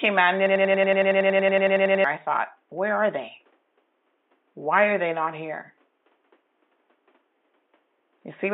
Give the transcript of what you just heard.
Caymanians I thought, where are they? Why are they not here? You see what